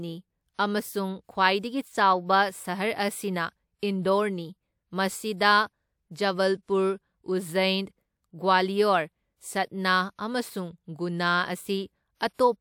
ꯑꯃꯁꯨꯡ ꯈ꯭ꯋꯥꯏꯗꯒꯤ ꯆꯥꯎꯕ ꯁꯍꯔ ꯑꯁꯤꯅ ꯏꯟꯗꯣꯔꯅꯤ, ꯃꯁꯤꯗ ꯖꯕꯜꯄꯨꯔ, ꯎꯖꯖꯩꯟ, ꯒ꯭ꯋꯥꯂꯤꯌꯣꯔ, ꯁꯠꯅꯥ, ꯑꯃꯁꯨꯡ ꯒꯨꯅꯥ ꯑꯁꯤ ꯑꯇꯣꯞꯄ